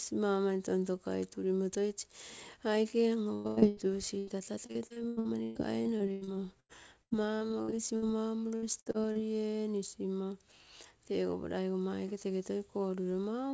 nusi, maumani tontokainusi aike on-opainusi. Tatatege toi maumani kainorimo, mamogisimo mau moliro story enisimo, tego laigoma aike tee toi tege koruliro mau